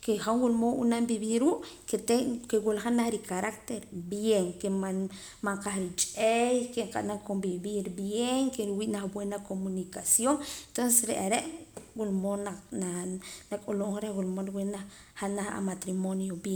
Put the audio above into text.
ke han wula mood nb'anam vivir ruu' ke tien ke wula janaj ricaracter bien ke man qahrich'eey ke nqe'nam convivir bien ke nriwii' janaj buena comunicación entonce re' are' wula mod na na nak'ulub'ja reh wula mood nriwii' janaj a matrimonio